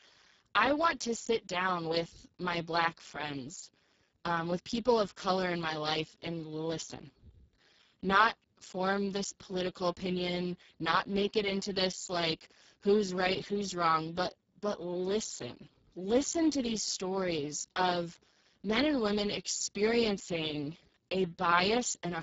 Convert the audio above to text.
I want to sit down with my black friends, um, with people of color in my life, and listen. Not form this political opinion, not make it into this like who's right, who's wrong, but but listen. Listen to these stories of men and women experiencing a bias and a